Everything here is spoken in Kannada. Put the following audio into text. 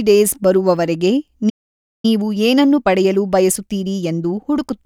ಹಾಲಿಡೇಸ್ ಬರುವವರೆಗೆ ನೀವು ಏನನ್ನು ಪಡೆಯಲು ಬಯಸುತ್ತೀರಿ ಎಂದು ಹುಡುಕುತ್ತಿರಿ.